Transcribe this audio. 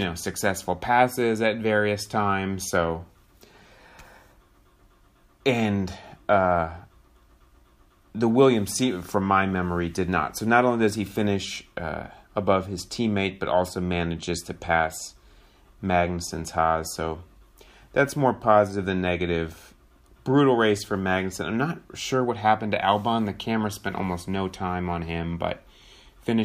know, successful passes at various times, so and uh the William seat from my memory, did not. So not only does he finish uh, above his teammate, but also manages to pass Magnussen's Haas. So that's more positive than negative. Brutal race for Magnussen. I'm not sure what happened to Albon. The camera spent almost no time on him, but